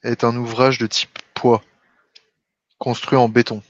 est un ouvrage de type poids, construit en béton.